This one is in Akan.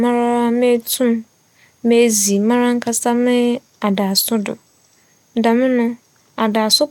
mara meetum m'edzi mara ankasa m'adaaso do. Dɛm no, adaaso